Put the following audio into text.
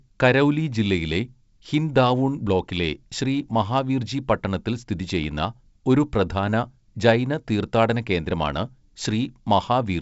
കരൗലി ജില്ലയിലെ ഹിൻദാവുൺ ബ്ലോക്കിലെ ശ്രീ മഹാവീർജി പട്ടണത്തിൽ സ്ഥിതിചെയ്യുന്ന ഒരു പ്രധാന ജൈന തീർത്ഥാടന കേന്ദ്രമാണ് ശ്രീ മഹാവീർജി.